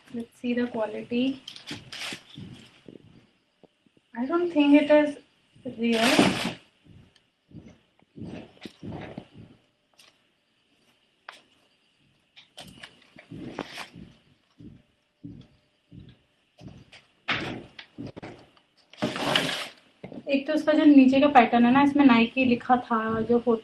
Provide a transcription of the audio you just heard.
C the quality I don't think it is real. एक तो उसका जो नीचे का पैटर्न है ना इसमें नाइकी लिखा था जो